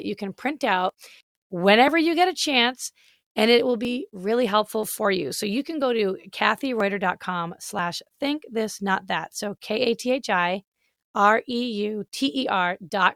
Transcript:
you can print out whenever you get a chance and it will be really helpful for you. So you can go to kathireuter.com slash think this, not that. So K-A-T-H-I R-E-U-T-E-R dot